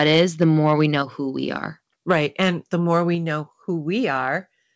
is, the more we know who we are. Right. And the more we know who we are,